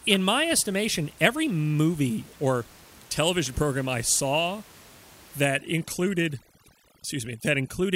in my estimation, every movie or television program I saw that included, excuse me, that included